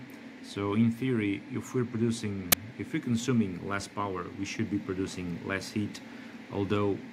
So in theory, if we're producing, if we're consuming less power, we should be producing less heat, although